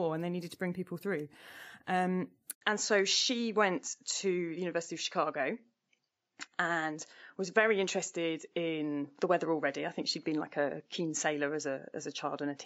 war, and they needed to bring people through. Um, and so she went to the University of Chicago, and was very interested in the weather already. I think she'd been like a keen sailor as a as a child and a